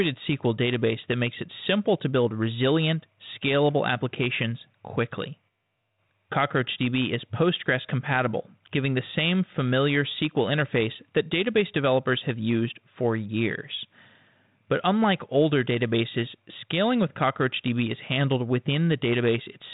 SQL database that makes it simple to build resilient, scalable applications quickly. CockroachDB is Postgres compatible, giving the same familiar SQL interface that database developers have used for years. But unlike older databases, scaling with CockroachDB is handled within the database